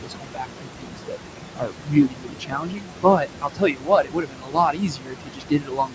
come back from things that are really, really challenging. But I'll tell you what, it would have been a lot easier if you just did it along